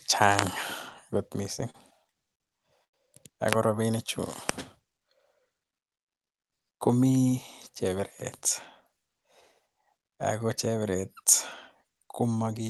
chechang' kot missinga Ako robinichu komii chabiret ako chebiret komokiibe